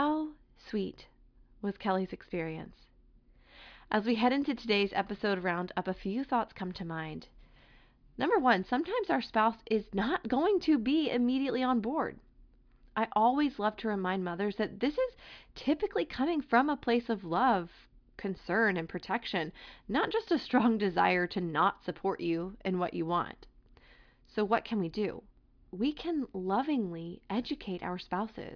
How sweet was Kelly's experience? As we head into today's episode roundup, a few thoughts come to mind. Number one, sometimes our spouse is not going to be immediately on board. I always love to remind mothers that this is typically coming from a place of love, concern, and protection, not just a strong desire to not support you in what you want. So, what can we do? We can lovingly educate our spouses.